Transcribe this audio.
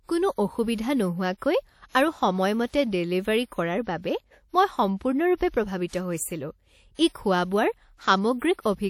কোনো অসুবিধা নোহোৱাকৈ আৰু সময়মতে ডেলেভাৰী কৰাৰ বাবে মই সম্পূৰ্ণৰূপে প্ৰভাৱিত হৈছিলো ই খোৱা বোৱাৰ সামগ্ৰিক